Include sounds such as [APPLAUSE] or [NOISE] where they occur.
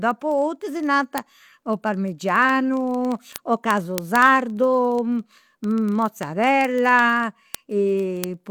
[UNINTELLIGIBLE] u' tesinanta, o parmigianu, o casu sardu, mozzarella, [HESITATION]